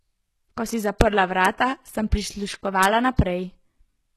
Ko si zaprla vrata, sem prisluškovala naprej.